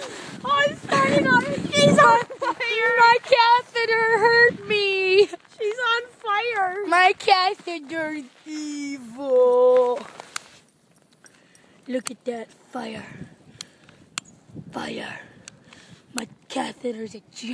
I'm starting on She's on fire. My catheter hurt me. She's on fire. My catheter is evil. Look at that fire. Fire. Catheter's a